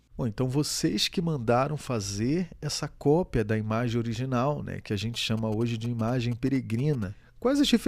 Bom, então vocês que mandaram fazer essa cópia da imagem original, né, que a gente chama hoje de imagem peregrina. Quais as